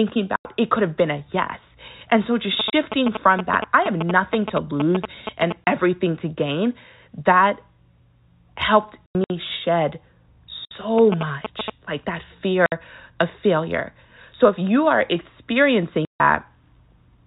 thinking about it could have been a yes. And so just shifting from that, I have nothing to lose and everything to gain, that helped me shed so much, like that fear of failure. So if you are experiencing that,